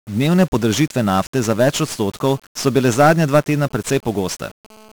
Dnevne podražitve nafte za več odstotkov so bile zadnja dva tedna precej pogoste.